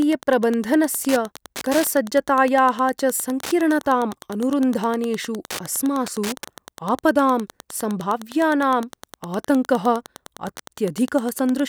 वित्तीयप्रबन्धनस्य, करसज्जतायाः च सङ्कीर्णताम् अनुरुन्धानेषु अस्मासु आपदां सम्भाव्यानाम् आतङ्कः अत्यधिकः सन्दृश्यते।